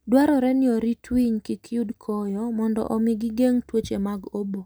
Dwarore ni orit winy kik yud koyo mondo omi gigeng' tuoche mag obo.